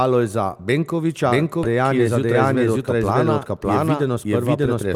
Alojza Benkoviča, dejanje zjutraj izvedel od kaplana, je videno sprva pretreslo.